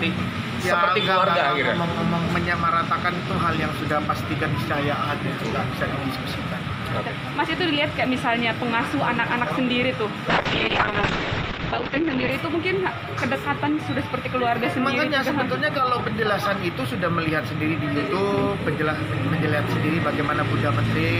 ya, seperti iya, keluarga iya. akhirnya mem- mem- menyamaratakan itu hal yang sudah pasti saya ya tidak bisa didiskusikan mas itu dilihat kayak misalnya pengasuh anak-anak sendiri tuh seperti uh, eh, Bauteng sendiri itu mungkin kedekatan sudah seperti keluarga sendiri. Makanya sebetulnya kalau penjelasan itu sudah melihat sendiri di YouTube, penjelas penjelasan sendiri bagaimana Bunda Menteri